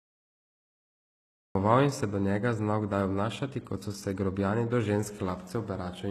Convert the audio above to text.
sramoval in se do njega znal kdaj obnašati, kot so se grobijani do žensk, hlapcev, beračev